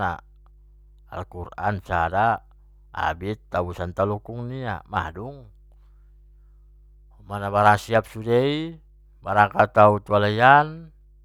al-qur'an sada, abit tabusan talokung nia, madung, dung siap sude i kehe au berangkat tu halai an